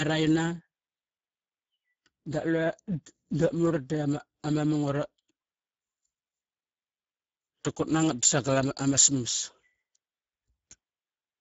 beraina, da lue da murl dia ma mung era kut nangat dasagal ama smas.